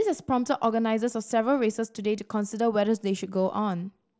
has prompted organisers of several races today to consider whether they should go on